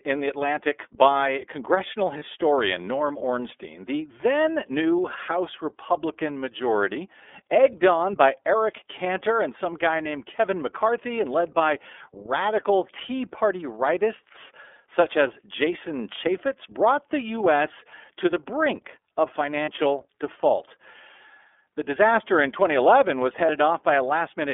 in the Atlantic by congressional historian Norm Ornstein, the then new House Republican majority, egged on by Eric Cantor and some guy named Kevin McCarthy, and led by radical Tea Party rightists, such as Jason Chaffetz, brought the U.S. to the brink of financial default. The disaster in 2011 was headed off by a last minute